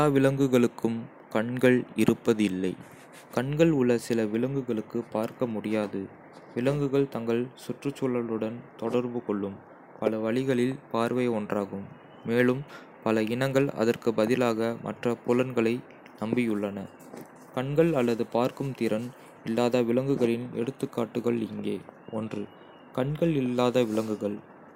விலங்குகளுக்கும் கண்கள் இருப்பதில்லை, கண்கள் உள்ள சில விலங்குகளுக்குப் பார்க்க முடியாது. விலங்குகள் தங்கள் சுற்றுச்சூழலுடன் தொடர்பு கொள்ளும் பல வழிகளில் பார்வை ஒன்றாகும், மேலும் பல இனங்கள் அதற்கு பதிலாக மற்ற புலன்களை நம்பியுள்ளன. கண்கள் அல்லது பார்க்கும் திறன் இல்லாத விலங்குகளின் எடுத்துக்காட்டுகள் இங்கே. கண்கள் இல்லாத விலங்குகள்.